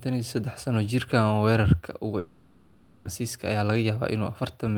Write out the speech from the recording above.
23 sanno jirkaan weerarka uga Faransiiska ayaa laga yaabaa inuu 40